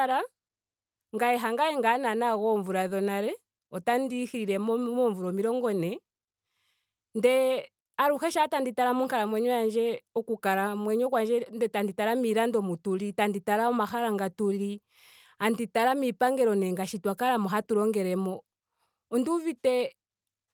tala. ngame hangame naana goomvula dhonale. otandii hiilile moomvula omilongo ne. ndele aluhe shampa tandi tala monkalamwenyo yandje. oku kalamwenyo kwandje ndele tandi tala miilando mu tu li. tandi tala omahala nga tu li. tandi tala miipangelo ngaashi nee twa kalamo hatu longele mo. onduuvite